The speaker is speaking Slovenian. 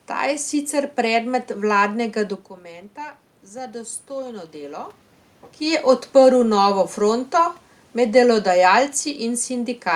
Ta je sicer predmet vladnega dokumenta Za dostojno delo, ki je odprl novo fronto med delodajalci in sindikati.